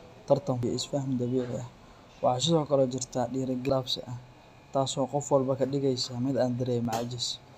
tartan iyo isfaha, waxa sidhokale jirta dirigalin isdafsi ah , taas oo gofwalba kadigeyso mid aan lehen ama cajis,